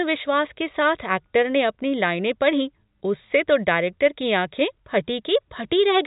आत्मविश्वास के साथ ऐक्टर ने अपनी लाइनें पढ़ीं, उससे तो डायरेक्टर की आंखें फटी की फटी रह